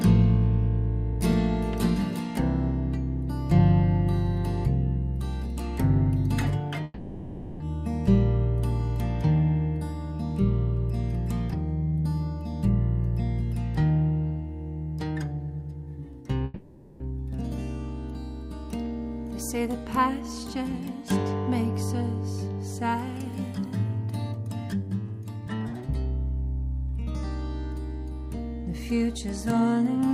say the past just makes us sad. The future's all anxiety.